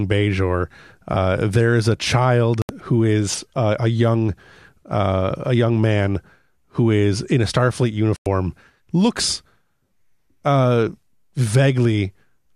Bajor. Uh, there is a child who is a young a young man who is in a Starfleet uniform, looks uh, vaguely